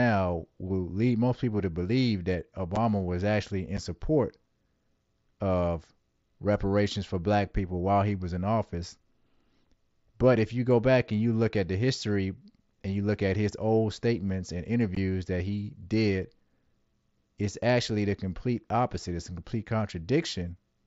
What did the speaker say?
now will lead most people to believe that Obama was actually in support of reparations for black people while he was in office but if you go back and you look at the history and you look at his old statements and interviews that he did, it's actually the complete opposite. It's a complete contradiction